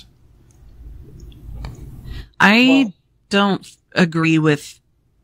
I well, don't agree with